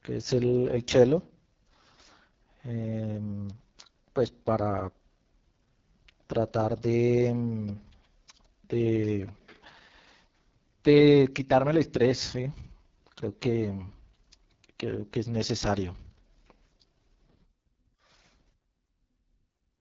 Que es el, el cello, em, pues para tratar de, mm, de, de quitarme el estrés, ¿sí? Creo que, creo que es necesario.